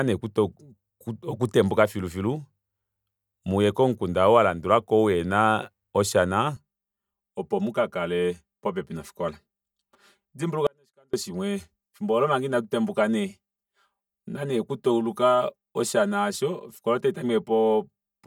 nee okutembuka filu filu muye komukunda oo walandulako oo uhena oshana opo mukakale popepi nofikola ohandi dimbuluka shimwe efimbo olo manga inatutembuka otuna nee oku tauluka oshana aasho ofikola ota itameke po